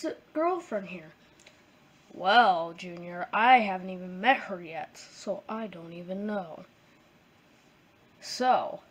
girlfriend here? Well, Junior, I haven't even met her yet, so I don't even know. So,